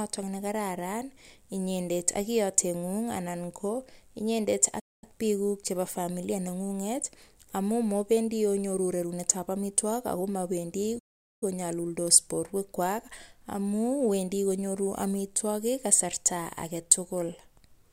notok nekararan inyendet ak iyoteng'ung anan ko inyendet ak pikuk chebo familia neng'unget amun mobendi ongiru rirunetab amitwagik ako mabendi konyoluldos borwekwak amu wendi kinyoru amitwagik eng kasarta agetugul.